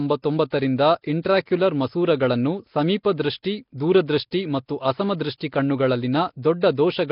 ತೊಂಬತ್ತೊಂಬತ್ತರಿಂದ, intraocular ಮಸೂರಗಳನ್ನು ಸಮೀಪದೃಷ್ಟಿ, ದೂರದೃಷ್ಟಿ ಮತ್ತು ಅಸಮದೃಷ್ಟಿ ಕಣ್ಣುಗಳಲ್ಲಿನ ದೊಡ್ಡ ದೋಷಗಳನ್ನು